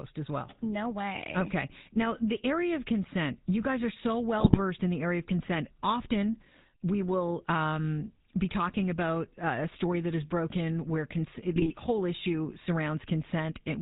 post as well. No way. Okay. Now, the area of consent, you guys are so well versed in the area of consent. Often we will um, be talking about uh, a story that is broken where cons- the whole issue surrounds consent. It